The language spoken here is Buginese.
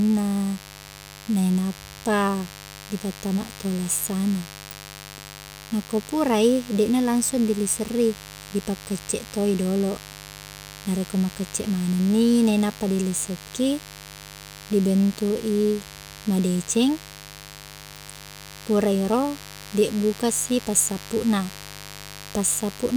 dagingna nainappa dipattamato lassana nako pura i deq nalangsung diliserri dipakecceq to i doloq narekko makecceq maneng ni nainappa diliseki dibentuk i madeceng pura ero dibbukeqsi passapuqna passapuqnaro